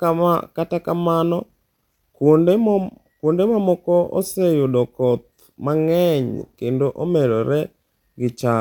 Kata kamano, kuonde mamoko oseyudo koth mang’eny kendo omedore gi cham.